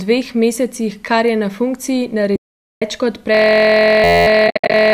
dveh mesecih, kar je na funkciji, naredili več kot